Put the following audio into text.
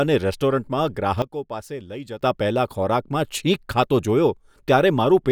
રેસ્ટોરન્ટમાં ગ્રાહકો પાસે લઈ જતા પહેલા ખોરાકમાં છીંક ખાતો જોયો, ત્યારે મારું